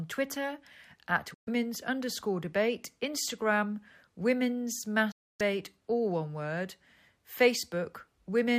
Twitter at women's underscore debate, Instagram, women's mass debate, all one word, Facebook, women